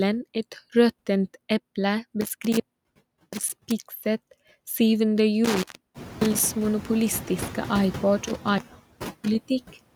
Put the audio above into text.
«Et råttent eple» Spigseth 7. monopolistiske iPod- politikk.